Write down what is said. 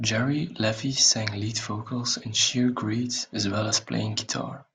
Gerry Laffy sang lead vocals in Sheer Greed, as well as playing guitar.